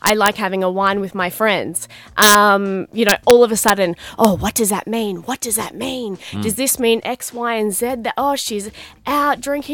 I like having a wine with my friends. Um, you know, all of a sudden, oh, what does that mean? What does that mean? Mm. Does this mean X, Y, and Z? That oh, she's out drinking